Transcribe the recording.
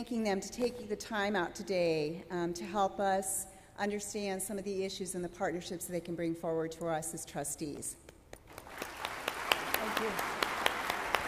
thanking them to taking the time out today um, to help us understand some of the issues and the partnerships they can bring forward to us as trustees. Thank you.